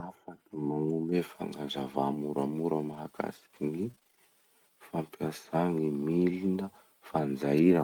Afaky magnome fagnazavà moramora mahakasiky ny fomba fampiasà gny milina fanjaira